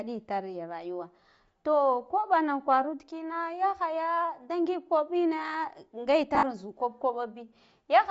itar rayuwa to koɓana kwarud kina yahaya da ngig kaɓina nga itar zu kaɓ koɓabi yahaya